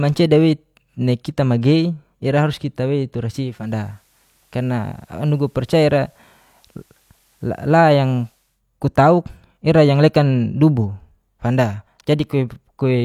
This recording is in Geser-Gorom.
mancia dawei nai kita magey ira harus kita wei tura si fanda karna nugu parcaya ra la la yang kutauk ira yang lekan dubu. fanda! Jadi, kuwei kuwei